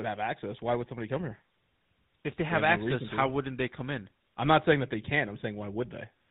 would have access. Why would somebody come here? If they have have access, how wouldn't they come in? I'm not saying that they can. I'm saying why would they?